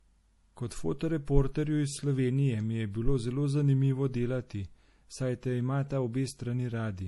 Kot fotoreporterju iz Slovenije mi je bilo zelo zanimivo delati, saj te imata obe strani radi.